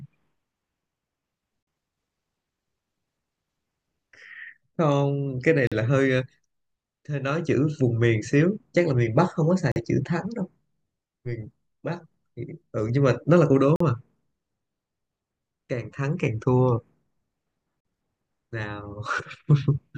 không cái này là hơi ờ, hơi nói chữ vùng miền xíu chắc là miền Bắc không có xài chữ thắng đâu miền Bắc ừ nhưng mà nó là câu đố mà càng thắng càng thua nào